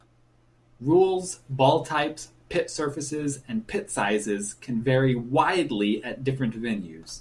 Rules, ball types, pit surfaces, and pit sizes can vary widely at different venues.